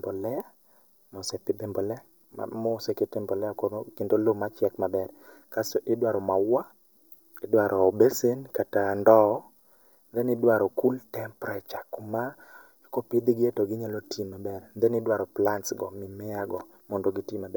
mbolea, mosepidhe mbolea ma mosekete mbolea koro kendo loo machiek maber. Kasto idwaro mauwa, idwaro besen kata ndoo then idwaro cool temperature kuma, kopidh gie to ginyalo tii maber then idwaro plants go mimea go mondo gitii maber